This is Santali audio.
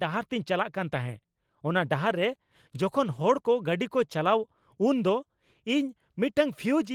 ᱰᱟᱦᱟᱨ ᱛᱤᱧ ᱪᱟᱞᱟᱜ ᱠᱟᱱ ᱛᱟᱦᱮᱸ, ᱚᱱᱟ ᱰᱟᱦᱟᱨ ᱨᱮ ᱡᱚᱠᱷᱚᱱ ᱦᱚᱲ ᱠᱚ ᱜᱟᱹᱰᱤᱠᱚ ᱪᱟᱞᱟᱣᱟ ᱩᱱᱫᱚ ᱤᱧ ᱢᱤᱫᱴᱟᱝ ᱯᱷᱤᱭᱩᱡᱽ